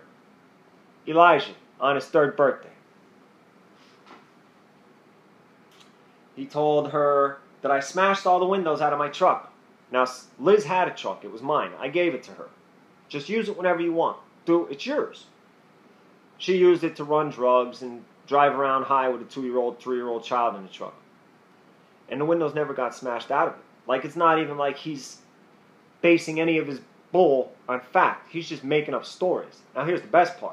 Elijah, on his third birthday. He told her that I smashed all the windows out of my truck. Now, Liz had a truck, it was mine. I gave it to her. Just use it whenever you want. Do it's yours. She used it to run drugs and drive around high with a two year old, three year old child in the truck and the windows never got smashed out of it. Like it's not even like he's basing any of his bull on fact. He's just making up stories. Now here's the best part.